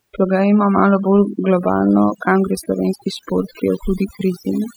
Poglejmo malo bolj globalno, kam gre slovenski šport, ki je v hudi krizi.